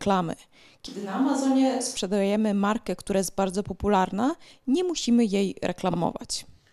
reklamy. Kiedy na Amazonie sprzedajemy markę, która jest bardzo popularna, nie musimy jej reklamować.